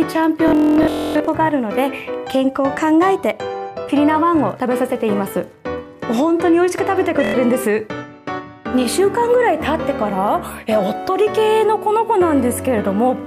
いチャンピオン並みの食欲があるので健康を考えてピリナワンを食べさせています本当に美味しく食べてくるんです2週間ぐらい経ってからえおっとり系のこの子なんですけれども